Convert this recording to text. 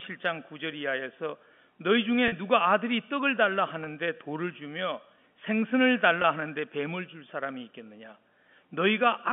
7장 9절 이하에서 너희 중에 누가 아들이 떡을 달라 하는데 돌을 주며 생선을 달라 하는데 뱀을 줄 사람이 있겠느냐? 너희가